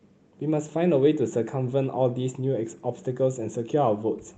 we must find a way to circumvent all these new is obstacles and secure our votes